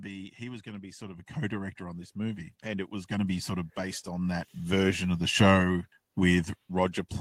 be he was going to be sort of a co-director on this movie, and it was going to be sort of based on that version of the show with Roger